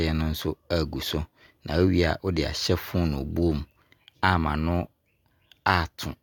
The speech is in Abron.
ayɛ no agu so. Na wo wie a wo de ahyɛ fonobuo mu ama no ato.